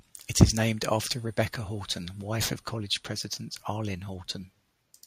It is named after Rebekah Horton, wife of college president Arlin Horton.